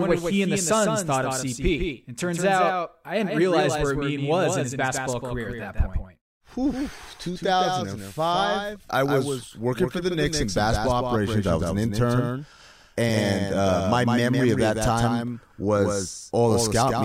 wondered what he and the Suns thought of CP. And turns out I hadn't realized where Amin was in his basketball career at that point. Whew, 2005. I was working for the Knicks in basketball operations. I was an intern, and uh, my memory of that time was all the scout